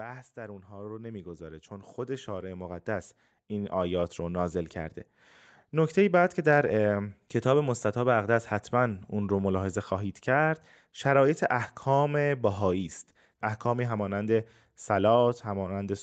بحث در اونها رو نمیگذاره چون خود شارع مقدس این آیات رو نازل کرده نکته بعد که در کتاب مستطاب اقدس حتما اون رو ملاحظه خواهید کرد شرایط احکام بهایی است احکامی همانند سلات همانند